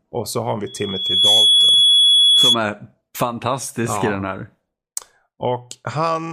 Och så har vi Timothy Dalton. Som är fantastisk ja. i den här. Och han,